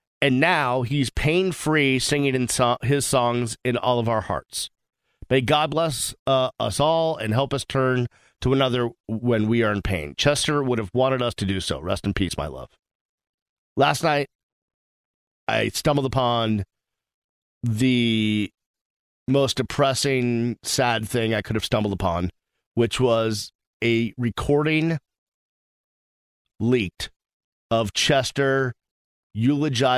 And now he's pain free singing in so- his songs in all of our hearts. May God bless uh, us all and help us turn to another when we are in pain. Chester would have wanted us to do so. Rest in peace, my love. Last night, I stumbled upon the most depressing, sad thing I could have stumbled upon, which was a recording leaked of Chester eulogizing